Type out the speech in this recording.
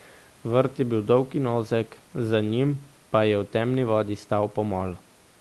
Vrt je bil dolg in ozek, za njim pa je v temni vodi stal pomol.